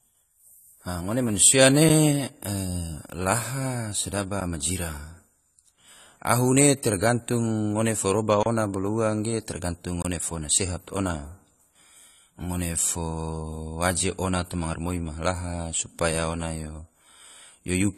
A ngone manusia ne laha se sedaaba majira, ahu ne tergantung ngone fo roba ona bolo ua ge tergantung ngone fo nasehat ona, ngone fo waje ona toma garamoi ma laha. supaya ona yo yuke